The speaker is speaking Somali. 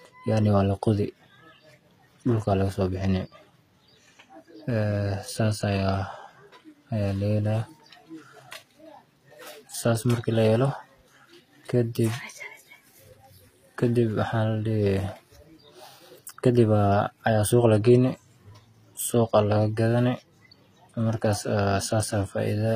waa laqodi dulka ayaa laga soo bixini kadib ayaa suuqa lageyni suuqawaa lagadani saas ayaa faida